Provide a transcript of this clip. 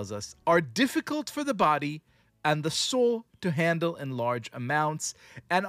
us, are difficult for the body and the soul to handle in large amounts and